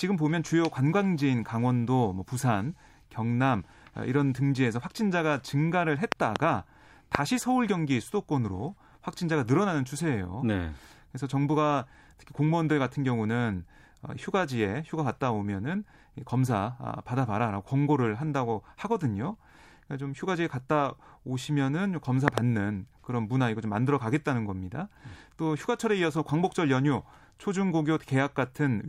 지금 보면 주요 관광지인 강원도, 뭐 부산, 경남 아, 이런 등지에서 확진자가 증가를 했다가 다시 서울, 경기, 수도권으로 확진자가 늘어나는 추세예요. 네. 그래서 정부가 특히 공무원들 같은 경우는 어, 휴가지에 휴가 갔다 오면은 검사 아, 받아봐라라고 권고를 한다고 하거든요. 그러니까 좀 휴가지에 갔다 오시면은 검사 받는 그런 문화 이거 좀 만들어 가겠다는 겁니다. 또 휴가철에 이어서 광복절 연휴 초중고교 계약 같은